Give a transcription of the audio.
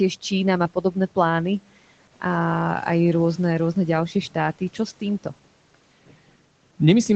taktiež Čína má podobné plány a aj rôzne, rôzne ďalšie štáty. Čo s týmto? Nemyslím